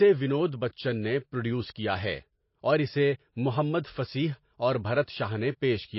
اسے ونود بچن نے پروڈیوس کیا ہے اور اسے محمد فصیح اور بھرت شاہ نے پیش